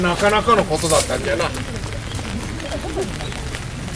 なかなかのことだったんじゃな